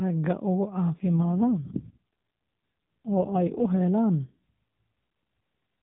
aragga uga caafimaadaan oo ay u helaan